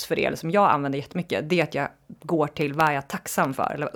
för er, som jag använder jättemycket, det är att jag går till vad jag är tacksam för eller vad